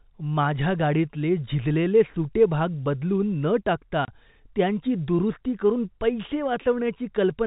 माझ्या गाडीतले झिजलेले सुटे भाग बदलून न टाकता त्यांची दुरुस्ती करून पैसे वाचवण्याची कल्पना